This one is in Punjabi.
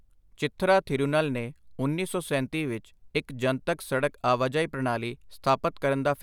ਚਿਥਰਾ ਥਿਰੂਨਲ ਨੇ ਉੱਨੀ ਸੌ ਸੈਂਤੀ ਵਿੱਚ ਇੱਕ ਜਨਤਕ ਸੜਕ ਆਵਾਜਾਈ ਪ੍ਰਣਾਲੀ ਸਥਾਪਤ ਕਰਨ ਦਾ